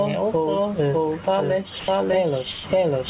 may also hold a college fellowship.